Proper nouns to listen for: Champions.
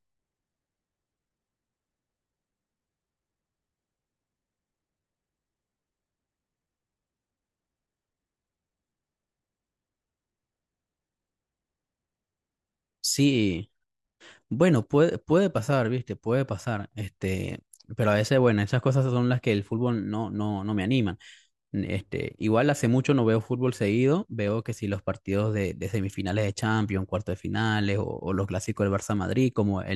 Sí, bueno, puede, puede pasar, ¿viste? Puede pasar. Este, pero a veces, bueno, esas cosas son las que el fútbol no, no, no me animan. Este, igual hace mucho no veo fútbol seguido, veo que si los partidos de, de semifinales de Champions, cuartos de finales o, o los clásicos del Barça Madrid, como el